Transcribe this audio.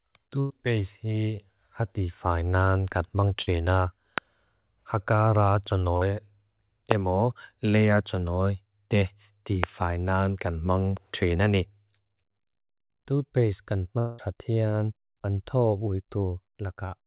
Dut peis hi ha tifay nan kan mong chena ha gara chanoi e mo leya chanoi de tifay nan kan mong chena ni. Dut peis kan mong chatian antho uitu laka